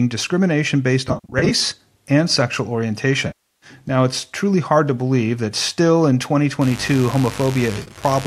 discrimination based on race and sexual orientation. Now, it's truly hard to believe that still in 2022, homophobia is a problem,